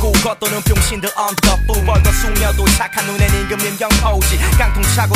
걷도는 병신들 on the floor 벌더 숙녀도 착한 눈엔 임금님 영포지 깡통 차고